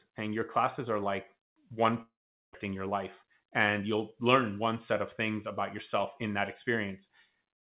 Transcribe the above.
and your classes are like one in your life and you'll learn one set of things about yourself in that experience.